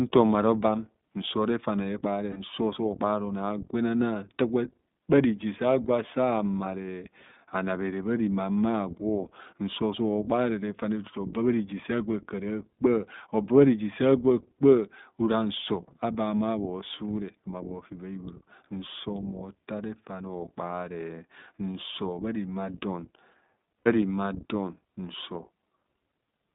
Nta omareobam nsor refane thaana nta asa amare tutu oba nta akura akpa. tutu oba nta agwo akpa ora nso abe sa humo bhozure ma bho fibha bhiruro. Nsor mma otha refane hokpare nsor bharemadon, bharemadon nsor,